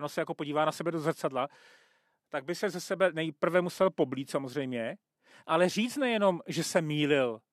se jako podívá na sebe do zrcadla, tak by se ze sebe nejprve musel poblít samozřejmě, ale říct nejenom, že se mýlil,